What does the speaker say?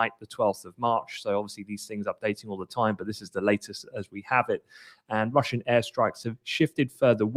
night, the 12th of March. So obviously these things updating all the time, but this is the latest as we have it. And Russian airstrikes have shifted further